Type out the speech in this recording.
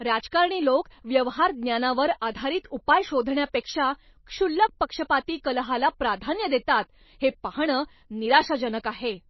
राजकारणी लोक व्यवहार ज्ञानावर आधारित उपाय शोधण्यापेक्षा क्षुल्लक पक्षपाती कलहाला प्राधान्य देतात हे पाहणं निराशाजनक आहे.